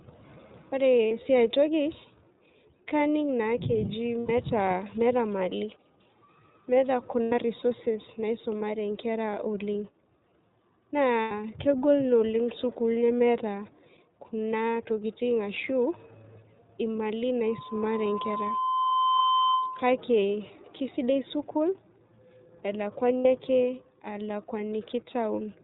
ore sii aetoki kaning naa ekeji meeta imali meeta kuna resources naisumare inkera oleng naa kegol oleng sukuul nemeeta kuna tokiting ashu imali naisumare inkera kake kisidai sukuul elakuani ake alakuaninki taon